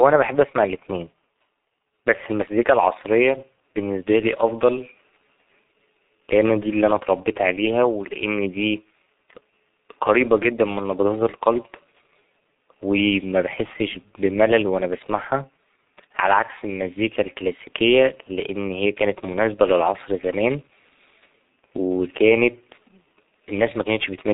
هو أنا بحب أسمع الأتنين بس المزيكا العصرية بالنسبالي أفضل، لأن دي اللي أنا اتربيت عليها ولأن دي قريبة جدا من نبضات القلب ومبحسش بملل وأنا بسمعها على عكس المزيكا الكلاسيكية، لأن هي كانت مناسبة للعصر زمان وكانت الناس مكانتش بتمل